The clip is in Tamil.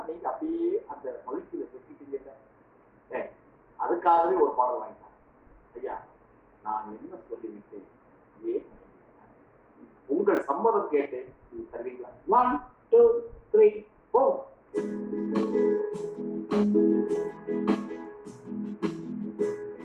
நீங்க அப்படியே அந்த மகிழ்ச்சியில சொத்திட்டீங்கல்ல அதுக்காகவே ஒரு பாடல் வாங்கிட்டாங்க ஐயா நான் என்ன சொல்லிவிட்டேன் ஏன் உங்கள் சம்மதம் கேட்டு நீங்க தருவீங்களா ஒன் டூ த்ரீ ஃபோர்